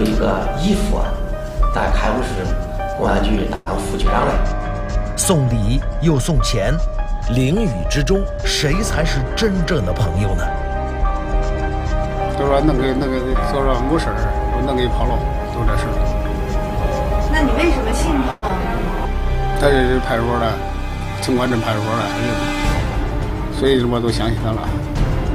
一个姨父啊，在开封市公安局当副局长嘞。送礼又送钱，囹圄之中，谁才是真正的朋友呢？弄给弄给，就说没事儿，说弄给你跑了，就这事。那你为什么信他他是派出所的，城关镇派出所的，所以我都相信他了。